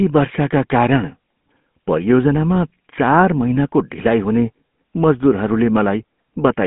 वर्षाका कारण परियोजनामा चार महिनाको ढिलाइ हुने मजदुरहरूले मलाई